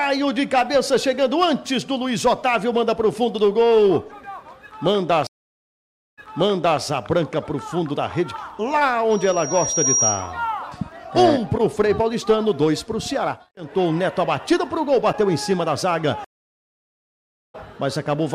Caio de cabeça chegando antes do Luiz Otávio. Manda para o fundo do gol. Manda a asa branca para o fundo da rede. Lá onde ela gosta de estar. Tá. É. Um pro Frei Paulistano, dois pro Ceará. Tentou o Neto a batida pro gol, bateu em cima da zaga. mas acabou